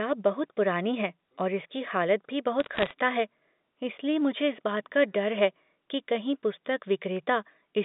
बहुत पुरानी है और इसकी हालत भी बहुत खस्ता है इसलिए मुझे इस बात का डर है कि कहीं पुस्तक विक्रेता